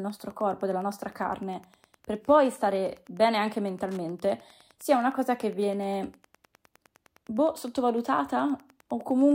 nostro corpo, della nostra carne, per poi stare bene anche mentalmente, sia una cosa che viene boh, sottovalutata o